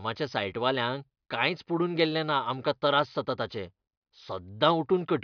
सायटवाल्यांक कांयच पडून गेल्लें ना आमकां तरास जातात ताचें. सद्दां उठून